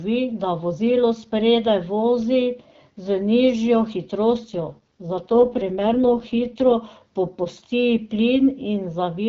da vozilo spredaj vozi z nižjo hitrostjo, zato primerno hitro popusti plin in zavira